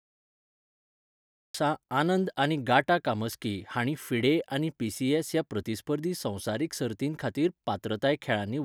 वर्सा आनंद आनी Gata Kamsky हांणी फिडे आनी पी.सी.ए. ह्या प्रतिस्पर्धी संवसारीक सर्तीं खातीर पात्रताय खेळांनी